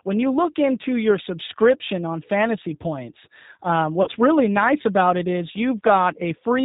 when you look into your subscription on Fantasy Points, um, what's really nice about it is you've got a free